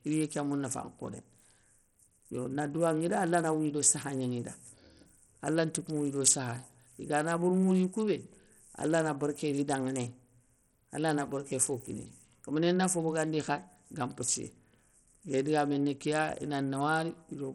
riyé ké ya mounafa nkhoréni. Yo na douwanŋi da allah na wouyi sakha gnaŋi da, allah nti kouli do sakha, iga nabour mouriyou koubé, allah na bérké ri danŋanéy, allah na bérké fo kiniye, kéméné na fo bagandi kha gan mpossiya, nké digamé ni kéya, ina nawari ido